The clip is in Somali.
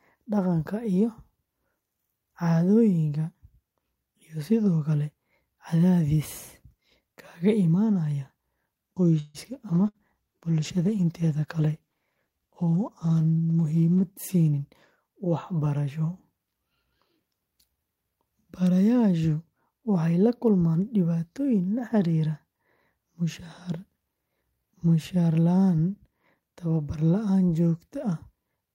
dhaqanka iyo caadooyinka, iyo sidoo kale cadaadis kaga imaanaya qoyska ama bulshada inteeda kale oo aan muhiimad siinin waxbarashada; barayaashu waxay la kulmaan dhibaatooyin la xiriira mushahar la’aan, tababar la’aan joogto ah,